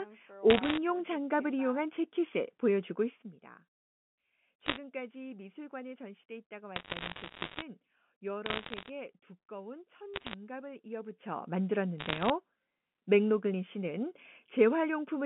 오븐용 장갑을 이용한 재킷을 보여주고 있습니다. 최근까지 미술관에 전시돼 있다가 왔다는 재킷은 여러 색의 두꺼운 천 장갑을 이어붙여 만들었는데요. 맥로글린 씨는 재활용품을